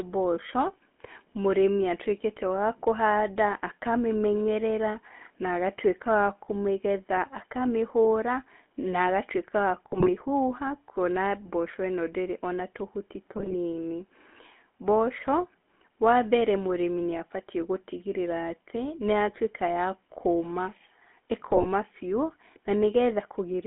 mboco, mũrĩmi atuĩkĩte wa kũhanda akamĩmenyerera, na agatuĩka wa kũmĩgetha. Akamĩhũra, na agatuĩka wa kũmĩhuha, kuona mboco ĩno ndĩrĩ ona tũhuti tũnini. Mboco, wa mbere mũrĩmi abatiĩ gũtigĩrĩra atĩ, nĩ yatuĩka ya kũũma. ĩkooma biũ, na nĩgetha kũgirĩrĩria